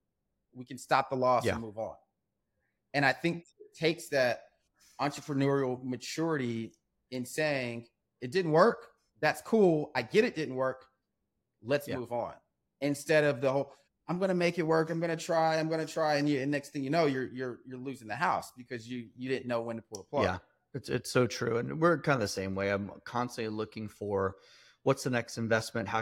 we can stop the loss yeah. and move on. And I think it takes that entrepreneurial maturity in saying it didn't work that's cool. I get it didn't work. Let's yeah. move on. Instead of the whole, I'm gonna make it work. I'm gonna try. I'm gonna try. And you, and next thing you know, you're you're you're losing the house because you you didn't know when to pull the plug. Yeah, it's it's so true. And we're kind of the same way. I'm constantly looking for what's the next investment. How